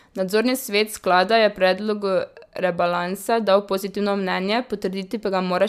Nadzorni svet sklada je predlogu rebalansa dal pozitivno mnenje, potrditi pa ga mora